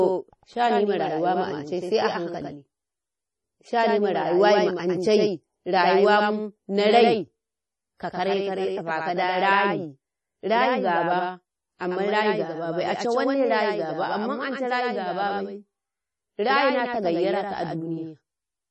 to sha'ani ma rayuwa ma ance sai a hankali, sha'ani ma rayuwar ma ancei rayuwamu, na rai ka kare-kare ɗafakada rayi, rayi gaba amman rayi gababai a cawanne rayi gaba amman ance rayi gababai, rayi na tagayyarata a duniya